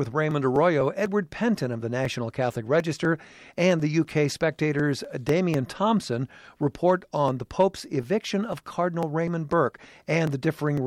with Raymond Arroyo, Edward Pentin of the National Catholic Register, and the UK Spectator's Damian Thompson report on the Pope's eviction of Cardinal Raymond Burke and the differing